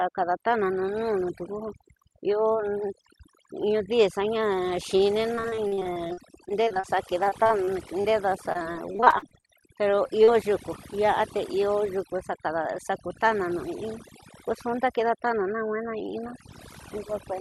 kada tananu nuvunu tuki iyo in dii xa nxu xiiñino xa ndeda xa kidatananu ndeda xa wasai perro iye yuku te yora tiyo yuku xa ku tanani in ina ko nwa nxu kidatananu inina nwa kuwena